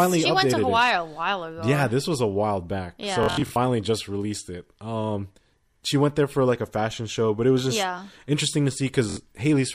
finally she went to Hawaii it. a while ago. Yeah, this was a while back. Yeah. So she finally just released it. Um, she went there for like a fashion show, but it was just yeah. interesting to see because Haley's